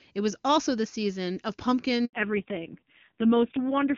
it was also the season of pumpkin everything, the most wonderful